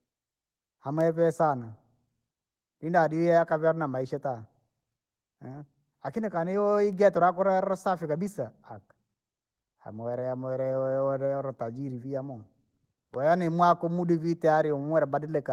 amavia sana, inaria akava na maisha taa. lakini kano ijo igeto lako larasafi kabisa! Aka hamwire hamwire wolo tajiri viamo, koo yaani mwaku umuda ivi tayari umwere abadilikaga,